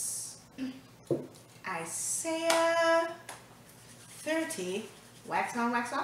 Isaiah thirty. Wax on, wax off.